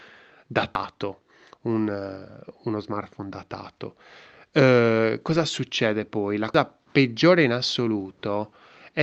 datato un, eh, uno smartphone datato. Eh, cosa succede poi? La cosa peggiore in assoluto è